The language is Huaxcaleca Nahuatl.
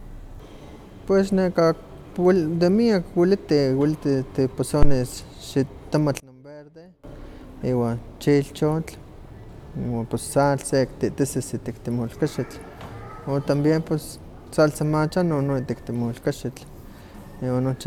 Pues neka de miak weliti, weliti tihposonis xitomatl non verde, iwa chilchotl, iwan pues sal sekititisis ika temolkaxitl, o también no salsa macha no noitik temolkaxitl, iwan no